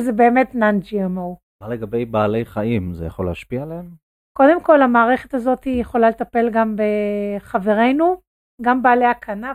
באמת non-GMO. מה לגבי בעלי חיים, זה יכול להשפיע עליהם? קודם כל, המערכת הזאת יכולה לטפל גם בחברינו, גם בעלי הכנף